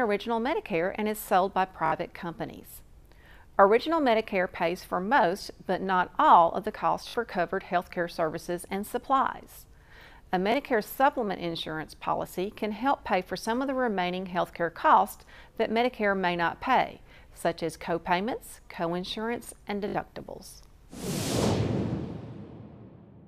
Original Medicare and is sold by private companies. Original Medicare pays for most, but not all, of the cost for covered healthcare services and supplies. A Medicare supplement insurance policy can help pay for some of the remaining healthcare costs that Medicare may not pay, such as copayments, coinsurance, and deductibles.